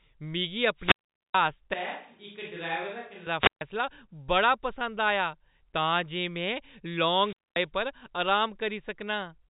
मिगी आस्तै इक ड्राइवर रक्खने दा फैसला बड़ा पसंद आया तां जे में पर अराम करी सकां।